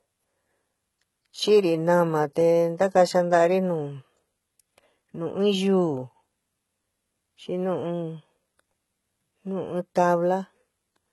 chi'iri náma te ntakachá ntári nu nu in yuú nu in nu in tabla